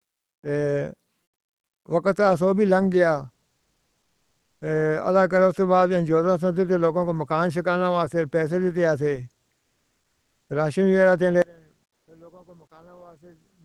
تھے۔ وقت تو ابھی لانگ کیا کرو۔ اُس کے بعد جو لوگوں کو مکان کانوں واسطے پیسے دیتے تھے، راشن دے رہے تھے۔